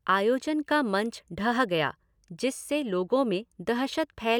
आयोजन का मंच ढह गया जिससे लोगों में दहशत फैल